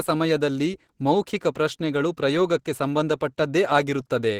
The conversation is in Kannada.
ಸಮಯದಲ್ಲಿ ಮೌಖಿಕ ಪ್ರಶ್ನೆಗಳು ಪ್ರಯೋಗಕ್ಕೆ ಸಂಬಂಧಪಟ್ಟದ್ದೇ ಆಗಿರುತ್ತದೆ.